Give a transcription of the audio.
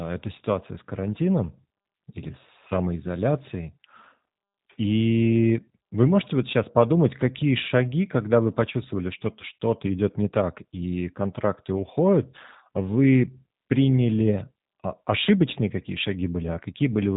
эта ситуация с карантином или с самоизоляцией. И вы можете вот сейчас подумать, какие шаги, когда вы почувствовали, что что-то идет не так и контракты уходят, вы приняли а, ошибочные какие шаги были, а какие были